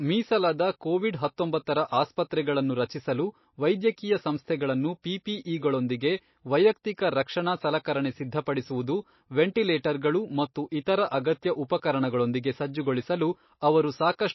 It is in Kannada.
ಮೀಸಲಾದ ಕೋವಿಡ್ ಹತ್ತೊಂಬತ್ತರ ಆಸ್ಪತ್ರೆಗಳನ್ನು ರಚಿಸಲು, ವೈದ್ಯಕೀಯ ಸಂಸ್ಥೆಗಳನ್ನು ಪಿಪಿಇಗಳೊಂದಿಗೆ ವೈಯಕ್ತಿಕ ರಕ್ಷಣಾ ಸಲಕರಣೆ ಸಿದ್ಧಪಡಿಸುವುದು, ವೆಂಟಿಲೇಟರ್ಗಳು ಮತ್ತು ಇತರ ಅಗತ್ಯ ಉಪಕರಣಗಳೊಂದಿಗೆ ಸಜ್ಜುಗೊಳಿಸಲು ಅವರು ಸಾಕಷ್ಟು